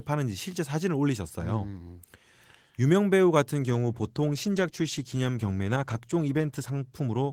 파는지 실제 사진을 올리셨어요. 음, 음, 음. 유명 배우 같은 경우 보통 신작 출시 기념 경매나 각종 이벤트 상품으로